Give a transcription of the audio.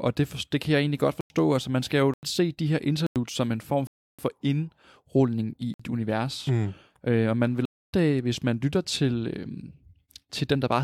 og det, for, det kan jeg egentlig godt forstå. Altså, man skal jo lidt se de her interludes som en form for indrulning i et univers. Mm. Øh, og man vil opdage, hvis man lytter til, øhm, til den, der bare